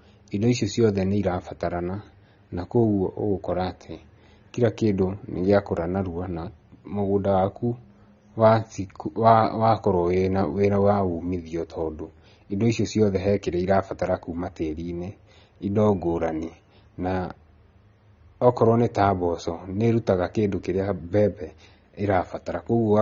indo icio ciothe nĩ irabatarana. Na koguo ũgũkora atĩ kila kĩndũ nĩ gĩakũra narua na mũgũnda waku wakorwo wĩna wĩra wa umithio, tondũ indo icio ciothe he kĩrĩa cirabatara kuuma tĩrĩ-inĩ, indo ngũrani. Na okorwo nĩ ta mboco nĩ ĩrutaga kĩndũ kĩrĩa mbembe ĩrabatara, koguo